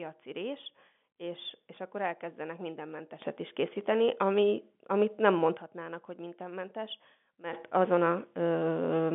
piaci rés, és, és akkor elkezdenek mindenmenteset is készíteni, ami, amit nem mondhatnának, hogy mindenmentes, mert azon a ö,